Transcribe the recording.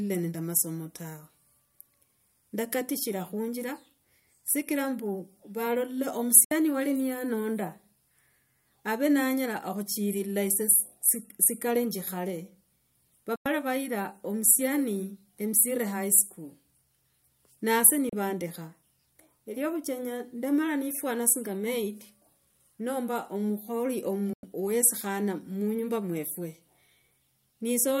nenge masomo tawe. Ndakatishila khunjila sikra mbu valole omusiani wali niyananda ave nanyola okhuchilila ise si sikale njikhale. Vamala vayila omusiani emusire highschool nasye nivandekha. Lyo ovuchenya ndamala nefwana singa maid namba omukhali we sikhana munyumba mwefwe nise